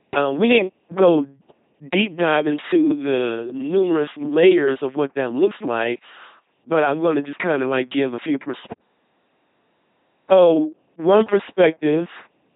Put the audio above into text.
uh, we didn't go deep dive into the numerous layers of what that looks like, but I'm going to just kind of like give a few perspectives, So, one perspective